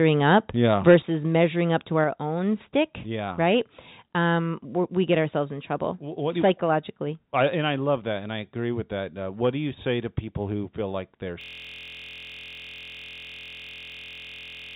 up yeah. versus measuring up to our own stick, yeah. right? Um, we get ourselves in trouble you, psychologically. I, and I love that, and I agree with that. Uh, what do you say to people who feel like they're